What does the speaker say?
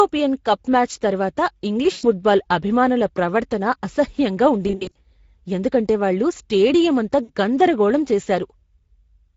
European cup match తర్వాత English football అభిమానుల ప్రవర్తన అసహ్యంగా ఉండింది, ఎందుకంటే వాళ్ళు స్టేడియం అంతా గందరగోళం చేశారు.